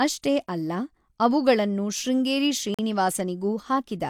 ಅಷ್ಟೇ ಅಲ್ಲ, ಅವುಗಳನ್ನು ಶೃಂಗೇರಿ ಶ್ರೀನಿವಾಸನಿಗೂ ಹಾಕಿದ.